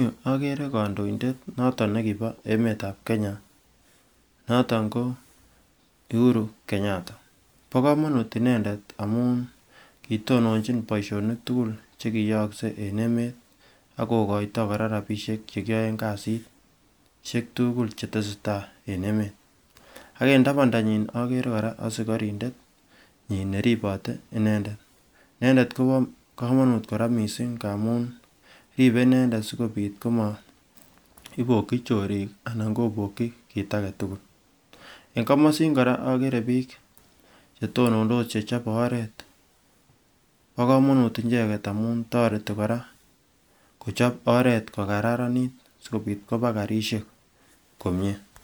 yuu oker kondoindet noton nekibo emet ab kenya noton ko Uhuru Kenyata bo komonut inendet amun kitononchi boishonik tukul chekitese tai en emet ak kokoito koraa rabishek chekiyoe kasitshek tukul chetesetai en emet ak en tabandanyin okere koraa osikorindet nyin neribe inendet, inendet kobo komonut koraa missing ngamun ribe inendet sikobit komoiboki chorik anan koboki kit agetukul, en komosin koraa okere bik chechobe oret bo komonut icheket amun toreti koraa kochob oret kokararanit sikobit koba karishek komie.